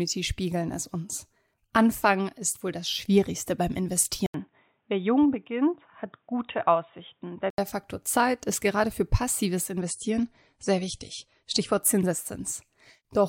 spiegeln es uns. Anfangen ist wohl das Schwierigste beim Investieren. Wer jung beginnt, hat gute Aussichten, denn der Faktor Zeit ist gerade für passives Investieren sehr wichtig. Stichwort Zinseszins. Doch